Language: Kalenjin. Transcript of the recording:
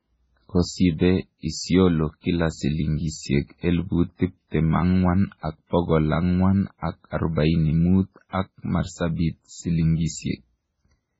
kosibe Isiolo kila silingisieg elput tiptem angwan ak pokol angwang ak arubaini mut ak marsabit silingisieg